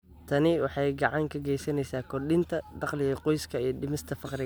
Tani waxay gacan ka geysaneysaa kordhinta dakhliga qoyska iyo dhimista faqriga.